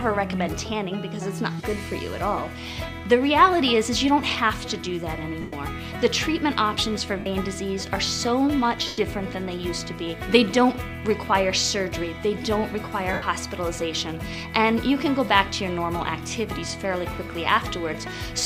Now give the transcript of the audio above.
recommend tanning because it's not good for you at all. The reality is, is you don't have to do that anymore. The treatment options for vein disease are so much different than they used to be. They don't require surgery. They don't require hospitalization. And you can go back to your normal activities fairly quickly afterwards.